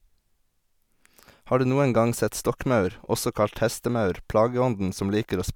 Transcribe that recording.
Har du noen gang sett stokkmaur, også kalt hestemaur, plageånden som liker å